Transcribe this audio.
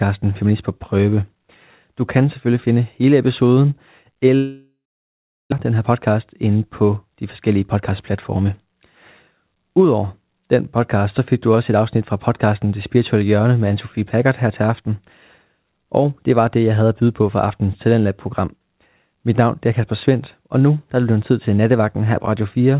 podcasten Feminist på prøve. Du kan selvfølgelig finde hele episoden eller den her podcast inde på de forskellige podcastplatforme. Udover den podcast, så fik du også et afsnit fra podcasten Det Spirituelle Hjørne med Anne-Sophie Packard her til aften. Og det var det, jeg havde at byde på for aftens Talentlab-program. Mit navn er Kasper Svendt, og nu der er det blevet tid til nattevagten her på Radio 4,